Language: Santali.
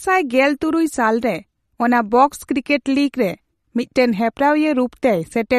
ᱜᱮᱞ ᱛᱩᱨᱩᱭ ᱥᱟᱞ ᱨᱮ, ᱚᱱᱟ ᱵᱚᱠᱥ ᱠᱨᱤᱠᱮᱴ ᱞᱤᱜᱽ ᱨᱮ ᱢᱤᱫᱴᱟᱝ ᱦᱮᱯᱨᱟᱣᱤᱭᱟᱹ ᱨᱩᱯ ᱛᱮᱭ ᱥᱮᱴᱮᱨ